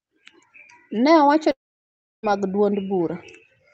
ne owacho mag duond bura